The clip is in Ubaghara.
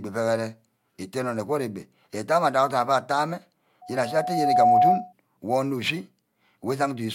uvenere uta inon egwort. egbe ute awor ada-adorn afu atta mme ame yene ashiga-atte ígam udun wor onor ushi wor ígam nne